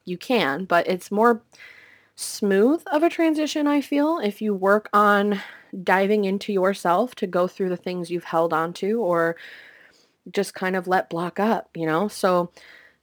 you can, but it's more smooth of a transition I feel if you work on diving into yourself to go through the things you've held on to or just kind of let block up, you know? So